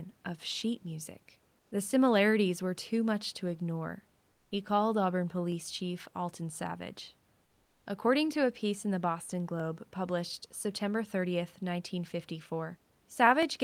of sheet music. The similarities were too much to ignore. He called Auburn Police Chief Alton Savage. According to a piece in the Boston Globe published September 30th, 1954, Savage